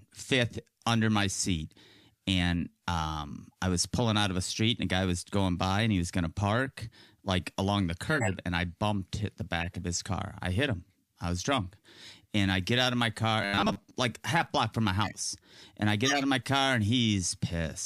fifth under my seat. And um, I was pulling out of a street and a guy was going by and he was going to park like along the curb and I bumped hit the back of his car. I hit him. I was drunk. And I get out of my car and I'm a like half block from my house. And I get out of my car and he's pissed